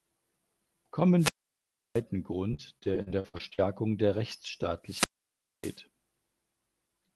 Kommen zweiten Grund, der in der Verstärkung der Rechtsstaatlichkeit